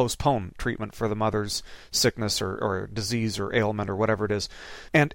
postpone treatment for the mother's sickness or, or disease or ailment or whatever it is. And